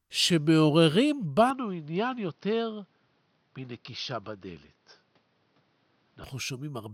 שמעוררים בנו עניין יותר מנקישה בדלת. אנחנו שומעים הרבה